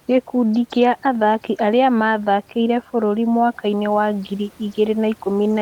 Gĩkundi kĩa athaki arĩa mathakĩire bũrũri mwaka- inĩ wa ngiri igĩrĩ na ikũmi na